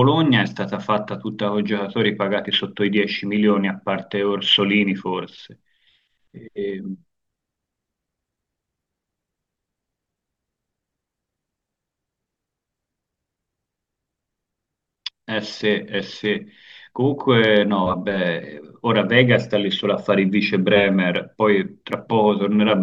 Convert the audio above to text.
Bologna è stata fatta tutta con giocatori pagati sotto i 10 milioni, a parte Orsolini forse. E, eh sì, eh sì. Comunque no, vabbè, ora Vega sta lì solo a fare il vice Bremer, poi tra poco tornerà